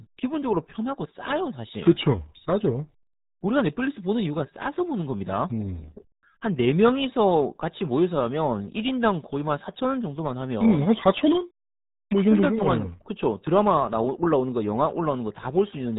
기본적으로 편하고 싸요 사실. 그렇죠, 싸죠. 우리가 넷플릭스 보는 이유가 싸서 보는 겁니다. 음. 한 4명이서 같이 모여서 하면 1인당 거의 만 4천원 정도만 하면 음, 한 4천원? 뭐한달 동안 네. 그쵸 드라마 나오, 올라오는 거 영화 올라오는 거 다 볼 수 있는데